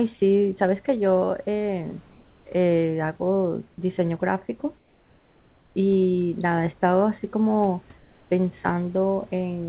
y sí, sabes que yo eh, eh, hago diseño gráfico. Y nada, he estado así como pensando en,